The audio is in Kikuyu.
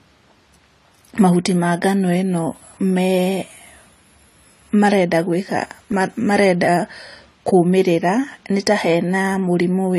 mahuti ma ngano ĩno me marenda gwĩka ma marenda kũmĩrĩra, nĩtahena mũrimũ